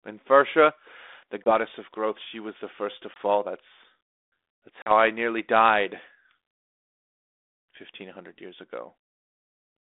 And Fersha, the goddess of growth, she was the first to fall. That's that's I nearly died 1500 years ago.